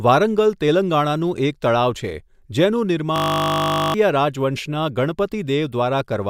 વારંગલ, તેલંગાણાનું એક તળાવ છે જેનું નિર્માણ કાકટીયા રાજવંશના ગણપતિ દેવ દ્વારા